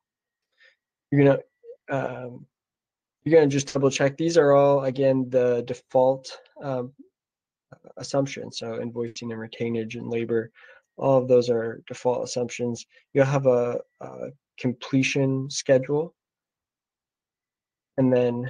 You're gonna um, you're gonna just double check. These are all again the default um, assumptions. So invoicing and retainage and labor, all of those are default assumptions. You'll have a, a completion schedule, and then